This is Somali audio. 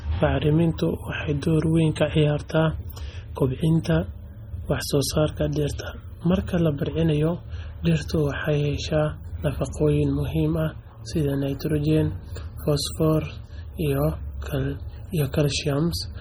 bacrimintu waxay door weyn ka ciyaartaa kobcinta waxsoosaarka dhirta. Marka la bacrimiyo, dhirtu waxay heshaa nafaqooyin muhiim ah sida nitrogen, fosfoor iyo kaalshiyam